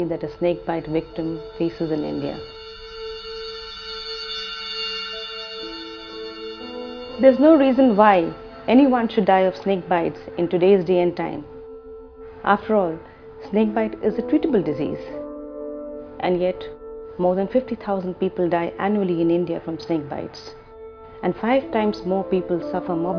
that a snakebite victim faces in India. There's no reason why anyone should die of snake bites in today's day and time. After all, snakebite is a treatable disease. And yet, more than 50,000 people die annually in India from snake bites and five times more people suffer